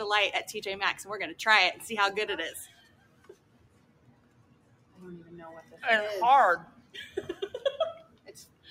Delight at TJ Maxx and we're going to try it and see how good it is. I don't even know what this it's is. It's hard. it's